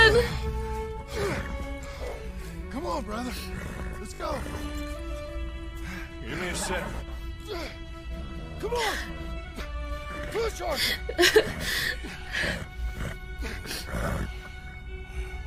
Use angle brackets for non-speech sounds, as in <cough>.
Come on, brother. Let's go. Give me a sec. Come on. Push on. <laughs>